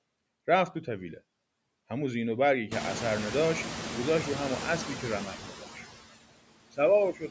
رفت تو طویله همو زین و برگی که اثر نداشت گذاشت رو همو اسبی که رمق نداشت سوار شد